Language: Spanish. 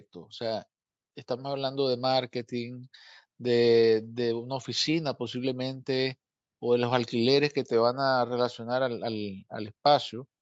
O sea, estamos hablando de marketing, de, de una oficina posiblemente, o de los alquileres que te van a relacionar al, al al espacio,